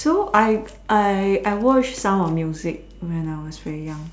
so I I I watch sound of music when I was very young